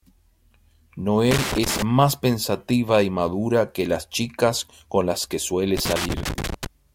Noel es más pensativa y madura que las chicas con las que suele salir.